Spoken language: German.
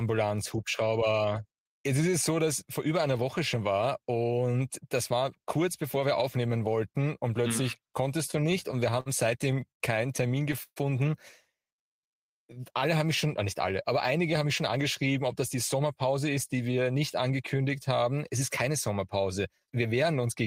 Ambulanz, Hubschrauber. Jetzt ist es so, dass vor über einer Woche schon war und das war kurz bevor wir aufnehmen wollten und plötzlich mhm. konntest du nicht und wir haben seitdem keinen Termin gefunden. Alle haben mich schon, äh, nicht alle, aber einige haben mich schon angeschrieben, ob das die Sommerpause ist, die wir nicht angekündigt haben. Es ist keine Sommerpause. Wir wehren uns gegen